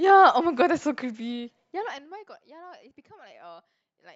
ya oh my god that's so creepy ya lah and why got ya lah and it become like uh like